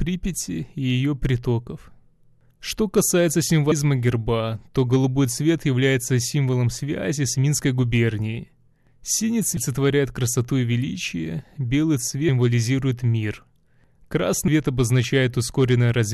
Припяти и ее притоков. Что касается символизма герба, то голубой цвет является символом связи с Минской губернией. Синий цвет олицетворяет красоту и величие, белый цвет символизирует мир. Красный цвет обозначает ускоренное